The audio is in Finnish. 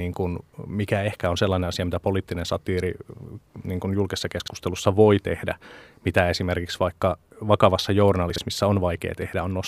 niin kuin, mikä ehkä on sellainen asia, mitä poliittinen satiiri niin kuin julkisessa keskustelussa keskustelussa voi tehdä, mitä esimerkiksi vaikka vakavassa journalismissa on vaikea tehdä, on